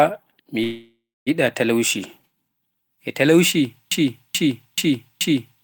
mi yiɗa talaushi, e talaushi